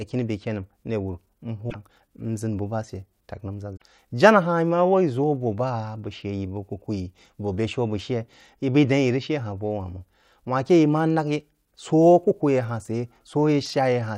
á khuní-bē k’əd nəm naī-wuni n hō aʒān, n ʒən bəg bu ba shə tak nəm ʒak-ʒak ján ha-hn ī ma wní ʒō bō ba bəg shə yǐ, bəg kuku-yii vō bē shú a bəg shə, ī b’ eí dāng ī rəg shə ha-hn vō wān máng, wān kē í é nák sō á kukú ye ha-hn səyeí, sō á sha-yé ha-hn